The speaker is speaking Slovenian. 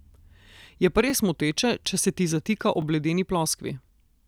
Je pa res moteče, če se ti zatika ob ledeni ploskvi.